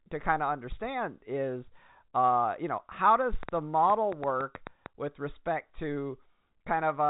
to kind of understand is, uh, you know, how does the model work with respect to kind of